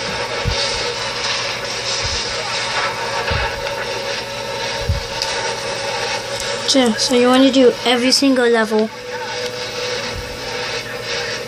So, so you want to do every single level.